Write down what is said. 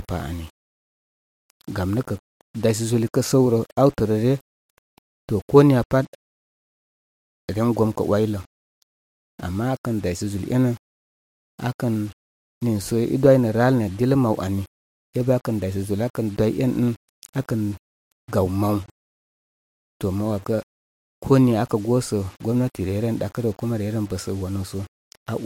pa ani. Gam nə kə daysə zúli kə səw rə awtə rə ryə. To ko niya pat ren gomkə enylə. ama akən daysə zúl énə akən niisə i dwinə rál nə dilə maw ani. É bə akən day sə zúl akə dwi én nin akən gaw maw. To mə ‘wakə, ko niya akə gosə gomnati reyeren ɗakə rə gə kuma reyeren bəsəgə wanúú sə a